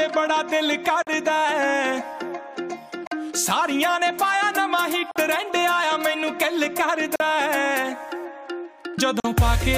ਬੜਾ ਦਿਲ ਕਰਦਾ ਸਾਰੀਆਂ ਨੇ ਪਾਇਆ ਨਵਾਂ ਹੀ ਟ੍ਰੈਂਡ ਆਇਆ ਮੈਨੂੰ ਕੱਲ ਕਰਦਾ ਜਦੋਂ ਪਾ ਕੇ